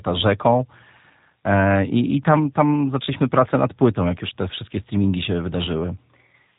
rzeką. E, I, i tam, tam zaczęliśmy pracę nad płytą, jak już te wszystkie streamingi się wydarzyły